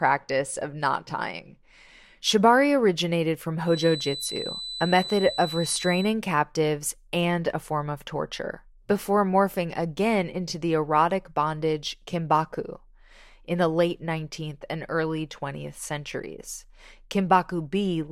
Practice of Knot Tying. Shibari originated from Hojo Jutsu, a method of restraining captives, and a form of torture, before morphing again into the erotic bondage kinbaku in the late 19th and early 20th centuries. Kinbaku-bi